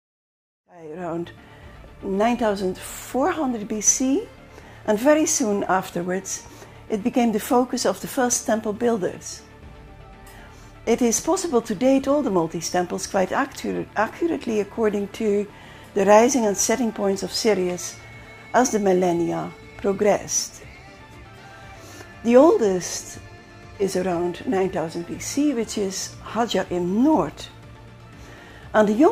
the Maltese sky around 9400 BC and very soon afterwards it became the focus of the first temple builders. It is possible to date all the Maltese temples quite accurate, accurately according to the rising and setting points of Sirius as the millennia progressed. The oldest is around 9000 BC, which is Hajar im Nord. And the